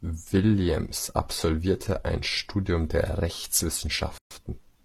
Williams absolvierte ein Studium der Rechtswissenschaften.